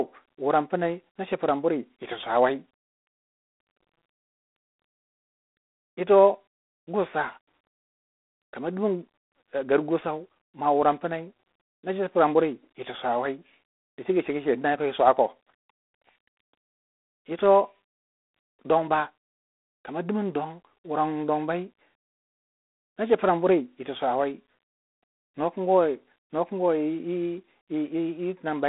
wuran pma yaku cihpno buri yiti swa wai, yito gursa kama dimni gar gursau mwamwa wurang pnai na chiprangburi yi wurang swa wai dacike yi cegu ce dina yi swa ko, yito don ba kama dimin dong wurang dombai yaku chiprano buri yi wuran swa wai no kongoi no king wo yi ti ningi